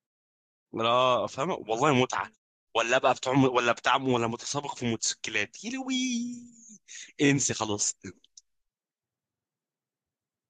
لا فاهمة والله متعة ولا بقى بتاع ولا بتاع ولا متسابق في موتوسيكلات يلوي انسي خلاص